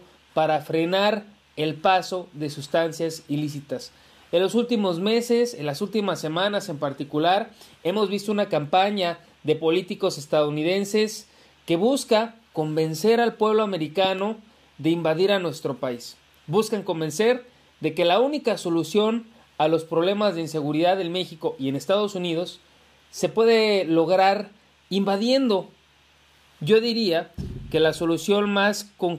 para frenar el paso de sustancias ilícitas. En los últimos meses, en las últimas semanas en particular, hemos visto una campaña de políticos estadounidenses que busca convencer al pueblo americano de invadir a nuestro país. Buscan convencer de que la única solución a los problemas de inseguridad en México y en Estados Unidos se puede lograr invadiendo. Yo diría que la solución más